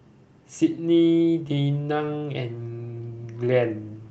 Sydney Dinah and Glen